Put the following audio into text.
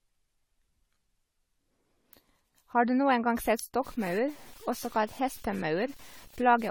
Har du noen gang sett stokkmaur, også kalt hestemaur,